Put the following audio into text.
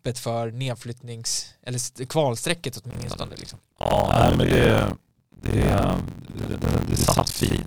för nedflyttnings, eller kvalstrecket åtminstone. Liksom. Ja, nej, men det, det, det, det, det satt fint.